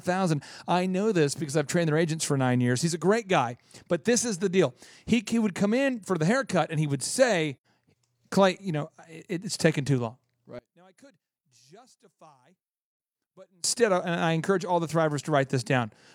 4000. I know this because I've trained their agents for nine years. He's a great guy, but this is the deal. He, he would come in for the haircut and he would say, Clay, you know, it, it's taken too long. Right. Now, I could justify, but instead, and I encourage all the thrivers to write this down.